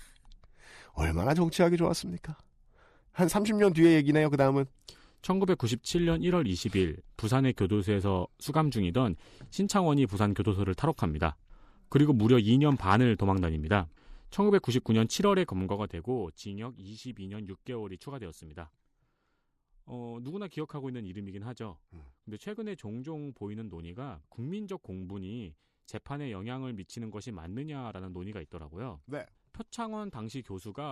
얼마나 정치하기 좋았습니까? 한 30년 뒤의 얘기네요, 그 다음은. 1997년 1월 20일 부산의 교도소에서 수감 중이던 신창원이 부산 교도소를 탈옥합니다. 그리고 무려 2년 반을 도망다닙니다. 1999년 7월에 검거가 되고 징역 22년 6개월이 추가되었습니다. 어, 누구나 기억하고 있는 이름이긴 하죠. 음. 근데 최근에 종종 보이는 논의가 국민적 공분이 재판에 영향을 미치는 것이 맞느냐라는 논의가 있더라고요. 네. 표창원 당시 교수가